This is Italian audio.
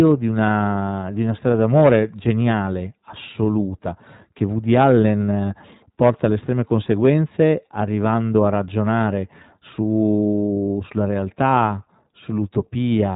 di una, di una storia d'amore geniale, assoluta, che Woody Allen porta alle estreme conseguenze arrivando a ragionare su, sulla realtà, sull'utopia,